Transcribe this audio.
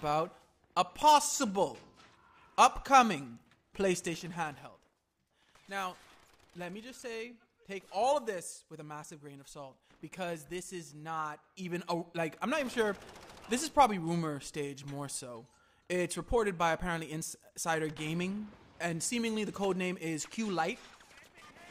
about a possible upcoming PlayStation handheld. Now, let me just say, take all of this with a massive grain of salt, because this is not even, a, like, I'm not even sure, this is probably rumor stage more so. It's reported by apparently Insider Gaming, and seemingly the code name is Q Lite.